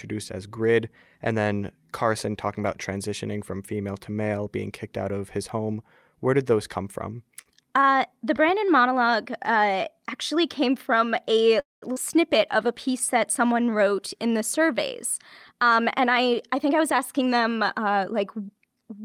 introduced as GRID, and then Carson talking about transitioning from female to male, being kicked out of his home. Where did those come from? Uh, the Brandon monologue uh, actually came from a little snippet of a piece that someone wrote in the surveys. Um, and I, I think I was asking them, uh, like,